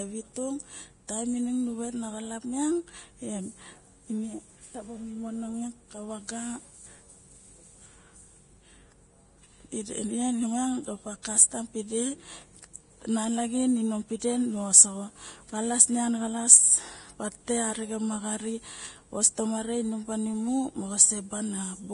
tung taem inung nu wet naxalap miang ine taba momongong ka vaga ine nien moxo kastam pide nalaxin inom pide moxo xalas nian arixen ma xary vos tomare inom panimum sebana